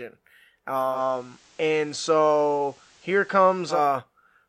Um, and so here comes uh